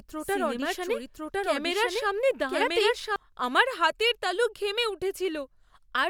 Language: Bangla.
সিনেমার চরিত্রটার অডিশনে ক্যামেরার সামনে দাঁড়াতেই আমার হাতের তালু ঘেমে উঠেছিল আর